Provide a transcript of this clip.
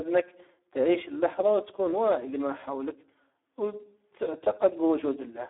انك تعيش اللحظة وتكون واعي لما حولك وتعتقد بوجود الله.